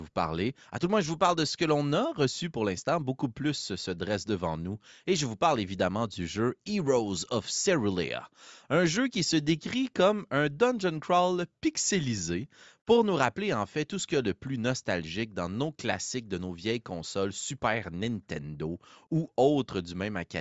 vous parler. À tout le moins, je vous parle de ce que l'on a reçu pour l'instant, beaucoup plus se dresse devant nous, et je vous parle évidemment du jeu Heroes of Cerulea. un jeu qui se décrit comme un dungeon crawl pixelisé, pour nous rappeler en fait tout ce qu'il y a de plus nostalgique dans nos classiques de nos vieilles consoles Super Nintendo ou autres du même